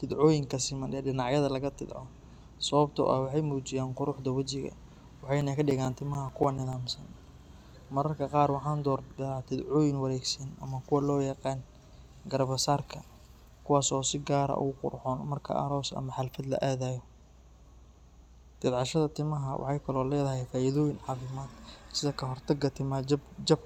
tidcooyinka siman ee dhinacyada laga tidco, sababtoo ah waxay muujiyaan quruxda wejiga waxayna ka dhigaan timaha kuwo nidaamsan. Mararka qaar waxaan doorbidaa tidcooyin wareegsan ama kuwa loo yaqaan garbasaarka, kuwaas oo si gaar ah ugu qurxoon marka aroos ama xaflad la aadayo. Tidcashada timaha waxay kaloo leedahay faa’iidooyin caafimaad sida ka hortagga timaha